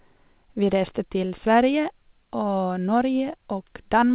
Vi reiste til Sverige og Norge og